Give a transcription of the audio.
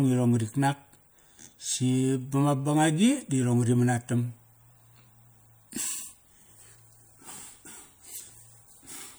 i irong ngarik nak. Si ba ma bangagi di irong ngari manatam.